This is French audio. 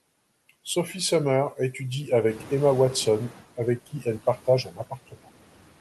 Sophie Sumner étudie avec Emma Watson avec qui elle partage un appartement.